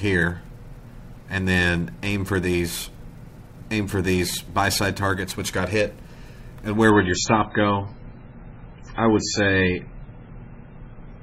here, and then aim for these, aim for these buy side targets which got hit, and where would your stop go? I would say